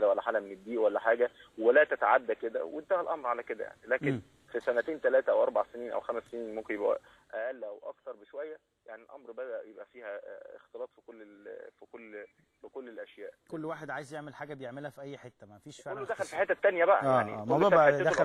ولا حاله من الضيق ولا حاجه ولا تتعدى كده وانتهى الامر على كده يعني لكن م. في سنتين ثلاثه او اربع سنين او خمس سنين ممكن يبقى اقل او اكثر بشويه يعني الامر بدا يبقى فيها آه، اختلاط في كل في كل في كل الاشياء كل واحد عايز يعمل حاجه بيعملها في اي حته ما فيش فعلا كله دخل في حته تانية بقى آه يعني آه، الموضوع بقى دخل